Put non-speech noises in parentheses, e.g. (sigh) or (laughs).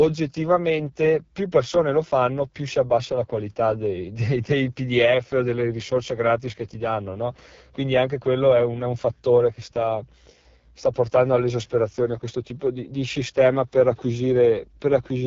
oggettivamente più persone lo fanno, più si abbassa la qualità dei, (laughs) dei, dei PDF o delle risorse gratis che ti danno. No? Quindi anche quello è un, è un fattore che sta, sta portando all'esasperazione questo tipo di, di sistema per acquisire, per